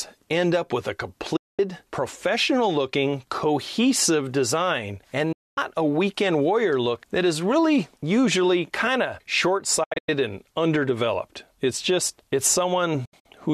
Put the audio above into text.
end up with a completed, professional looking, cohesive design and not a weekend warrior look that is really usually kind of short sighted and underdeveloped. It's just, it's someone